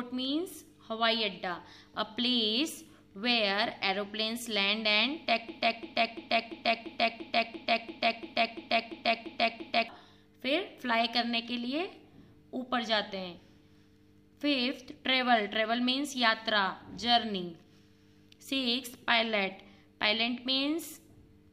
means हवाई अड्डा a place where aeroplanes land and take फिर फ्लाई करने के लिए ऊपर जाते हैं फिफ्थ ट्रेवल ट्रेवल मीन्स यात्रा journey six pilot pilot means